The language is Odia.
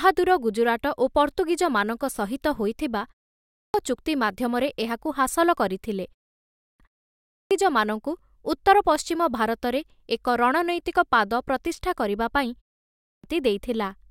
ବାହାଦୁର ଗୁଜରାଟ ଓ ପର୍ତ୍ତୁଗୀଜମାନଙ୍କ ସହିତ ହୋଇଥିବା ଚୁକ୍ତି ମାଧ୍ୟମରେ ଏହାକୁ ହାସଲ କରିଥିଲେ, ପର୍ତ୍ତୁଗୀଜମାନଙ୍କୁ ଉତ୍ତର-ପଶ୍ଚିମ ଭାରତରେ ଏକ ରଣନୈତିକ ପାଦ ପ୍ରତିଷ୍ଠା କରିବା ପାଇଁ ଅନୁମତି ଦେଇଥିଲା ।